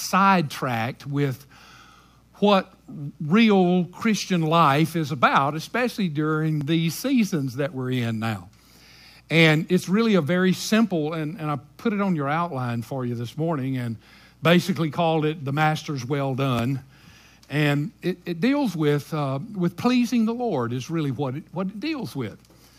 sidetracked with what real Christian life is about, especially during these seasons that we're in now. And it's really a very simple, and, and I put it on your outline for you this morning and basically called it the Master's Well Done and it, it deals with, uh, with pleasing the Lord, is really what it, what it deals with.